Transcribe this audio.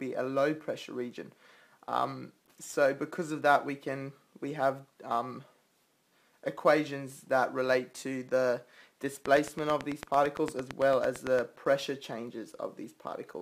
be a low pressure region. Um, so because of that we can we have um, equations that relate to the displacement of these particles as well as the pressure changes of these particles